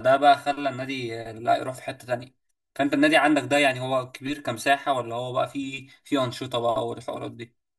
بقى خلى النادي آه، لا يروح في حتة تانية فانت النادي عندك ده يعني هو كبير كمساحة ولا هو بقى فيه فيه أنشطة بقى والحوارات دي